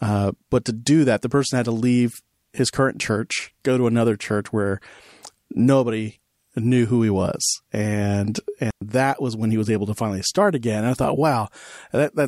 Uh, but to do that, the person had to leave his current church, go to another church where nobody knew who he was. And, and that was when he was able to finally start again. And I thought, wow, that, that's